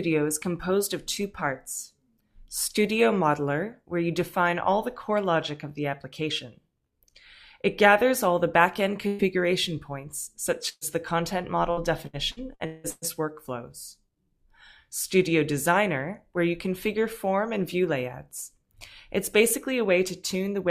is composed of two parts. Studio Modeler, where you define all the core logic of the application. It gathers all the backend configuration points, such as the content model definition and business workflows. Studio Designer, where you configure form and view layouts. It's basically a way to tune the